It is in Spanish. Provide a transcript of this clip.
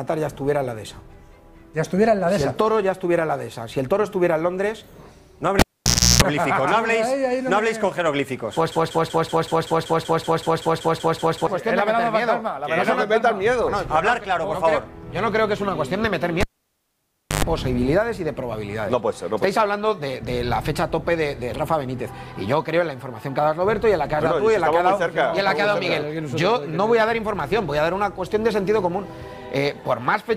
matar ya estuviera en la dehesa. Ya estuviera en la dehesa. Si el toro ya estuviera en la dehesa. Si el toro estuviera en Londres, no habléis jeroglíficos, no habléis, no, habléis con jeroglíficos. Pues cuestión de meter miedo. No no me metan miedo. hablar claro, por favor. Yo no creo que es una cuestión de meter miedo, posibilidades y de probabilidades. No puede ser, no puede Estáis hablando de, la fecha tope de, Rafa Benítez. Y yo creo en la información que ha dado Roberto y en la que has dado tú y en la que ha dado, Miguel. Yo no voy a dar información, voy a dar una cuestión de sentido común. Eh, por más fecha